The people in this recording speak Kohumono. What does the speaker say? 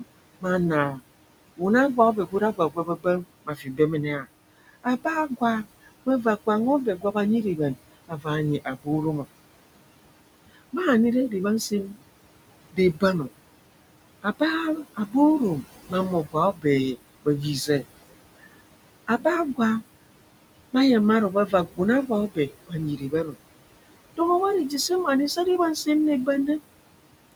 bha naa wuna gwa obee gwo rạạ gwa gwa bha baan bhafi bemene aa, abaa gwa bha vaa gwang obee gwa bhanyi rabhaan vaa anyi abaa orom bhani re rabhaam sạạm rabaam o. abaa orom bha humo gwa obee bhaviza abaa gwa bha yeng bha ro bha va wuna gwa obee bhanyi rabhaan o tangho bha reje saa rabhaan saam rabaan re.